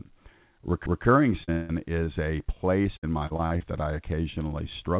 Recurring sin is a place in my life that I occasionally struggle